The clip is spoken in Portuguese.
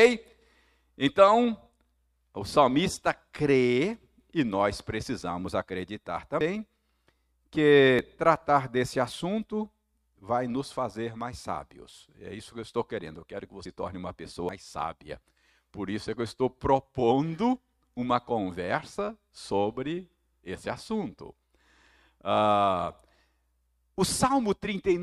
Ok? Então, o salmista crê, e nós precisamos acreditar também, que tratar desse assunto vai nos fazer mais sábios. É isso que eu estou querendo. Eu quero que você se torne uma pessoa mais sábia. Por isso é que eu estou propondo uma conversa sobre esse assunto. Uh, o Salmo 39